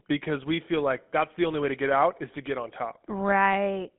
because we feel like that's the only way to get out is to get on top. Right.